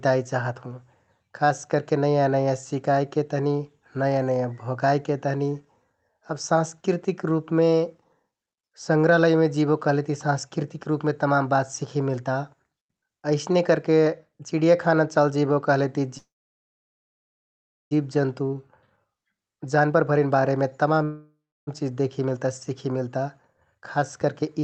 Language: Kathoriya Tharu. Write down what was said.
बिताइ चाहाथुँ । खास करके नयाँ नयाँ सिकाइके तहनि, नयाँ नयाँ भोगाइके तहनि अब साँस्कृतिक रुपमे संग्राहलयमे जिबो कहलेतिति साँस्कृतिक रुपमे तमाम बात सिखे मिलता । अइसने करके चिडियाखाना चलजिबो कहलेति जिबजन्तु, जानबरभरिन बारेमे तमाम चिझ देखे मिलता, सिखे मिलता । खास करके यि